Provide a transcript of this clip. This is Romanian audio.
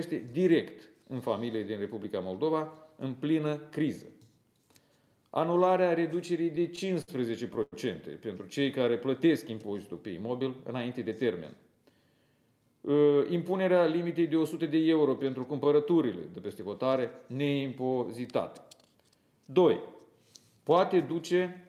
direct în familie din Republica Moldova în plină criză. Anularea reducerii de 15% pentru cei care plătesc impozitul pe imobil înainte de termen. Ă, impunerea limitei de 100 de euro pentru cumpărăturile de peste votare neimpozitate. 2. Poate duce